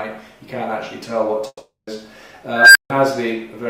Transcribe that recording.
night, you can't actually tell what is. Uh, has the